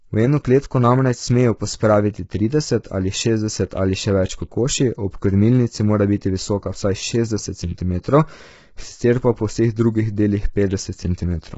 V eno kletko namreč smejo pospraviti trideset ali šestdeset ali še več kokoši, ob krmilnici mora biti visoka vsaj šestdeset centimetrov, sicer pa po vseh drugih delih petdeset centimetrov.